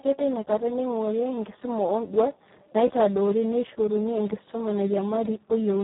ake teinakata, neing'urari enkisuma oonduat naitadoori, neishoruni enkisuma nairiamari oyeunot